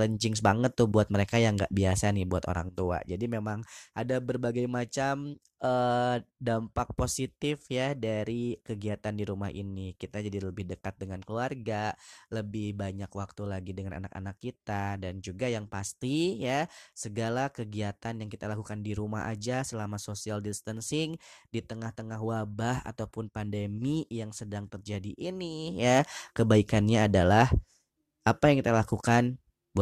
challenging banget tuh buat mereka yang nggak biasa nih buat orang tua jadi memang ada berbagai macam uh, dampak positif ya dari kegiatan di rumah ini kita jadi lebih dekat dengan keluarga lebih banyak waktu lagi dengan anak-anak kita dan juga yang pasti ya segala kegiatan yang kita lakukan di rumah aja selama selama social distancing di tengah-tengah wabah ataupun pandemi yang sedang terjadi ini ya kebaikannya adalah apa yang kita lakukan